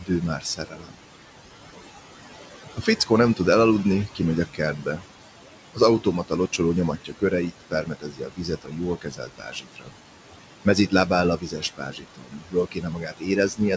idő már szerelem. A fickó nem tud elaludni, kimegy a kertbe. Az automata locsoló nyomatja köreit, permetezi a vizet a jól kezelt pázsitra. Mezit lábáll a vizes pázsiton. Jól kéne magát éreznie, de